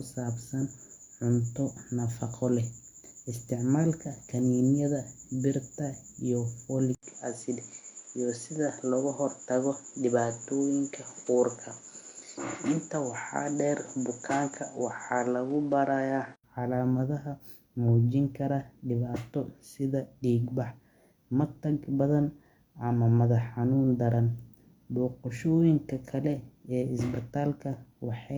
kusabsan cunto nafaqo, iyo sida looga hir ymtagi dibaatoyin uurka, waxeey